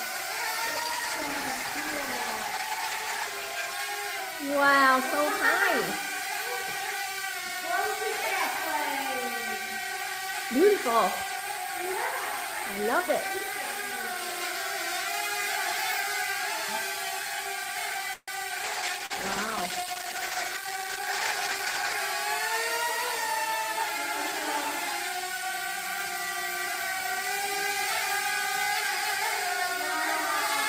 Beautiful. I love it.